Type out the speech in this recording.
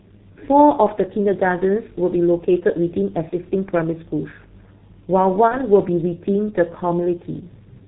four of the kindergartens will be located waiting existing primary schools while one will be waiting the community